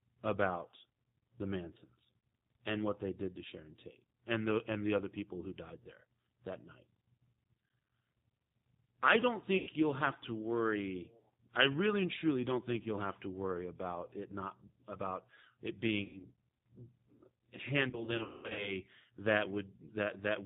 about the Mansons and what they did to Sharon Tate and the and the other people who died there that night. I don't think you'll have to worry I really and truly don't think you'll have to worry about it not about it being handled in a way that would that that